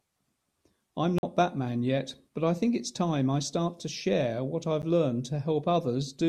I'm not Batman yet, but I think it's time I start to share what I've learned to help others do